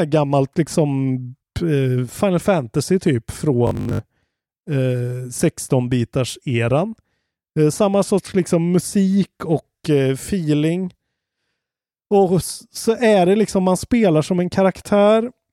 här gammalt liksom eh, Final Fantasy typ från 16-bitars eh, eran. samma sorts liksom musik och feeling. Och så är det liksom man spelar som en karaktär